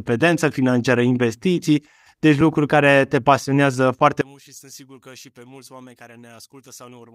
independență financiară, investiții, deci lucruri care te pasionează foarte mult și sunt sigur că și pe mulți oameni care ne ascultă sau ne